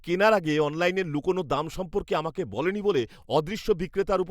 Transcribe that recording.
কেনার আগে অনলাইনের লুকোনো দাম সম্পর্কে আমাকে বলেনি বলে অদৃশ্য বিক্রেতার ওপর